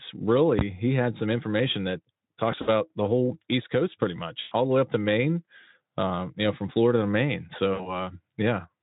really he had some information that talks about the whole east coast pretty much all the way up to maine um, you know from florida to maine so uh, yeah